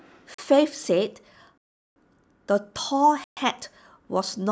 faith said the tall hat was